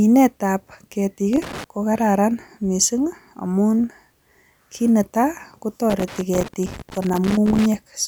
Minet ab ketik ko kararan mising amun kit netai ko ketik ko toreti ko nam ngungunyek si